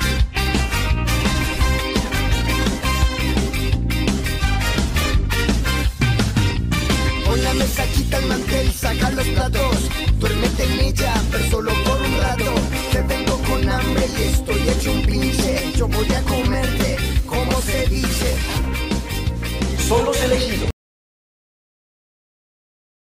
la mesa el mantel, saca los platos, duérmete en ella, pero solo por un rato. Te vengo con hambre y estoy hecho un pinche. Yo voy a comerte, como se dice. Son los elegidos